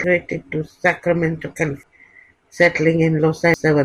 immigrated to Sacramento, California, settling in Los Angeles seven